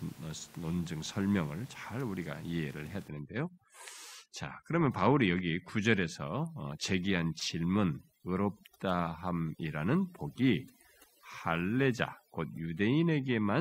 논증 설명을 잘 우리가 이해를 해야 되는데요. 자, 그러면 바울이 여기 구절에서 어, 제기한 질문 의롭다함이라는 복이 할례자 곧 유대인에게만